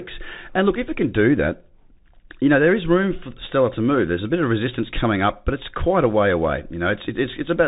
weeks. And look, if it can do that, you know, there is room for Stellar to move. There's a bit of resistance coming up, but it's quite a way away. You know, it's it's, it's about